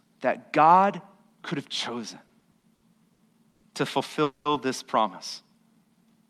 that God could have chosen to fulfill this promise.